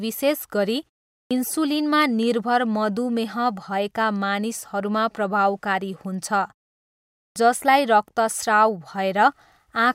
विशेष गरी इन्सुलिनमा निर्भर मधुमेह भएका मानिसहरूमा प्रभावकारी हुन्छ, जसलाई रक्तस्राव भएर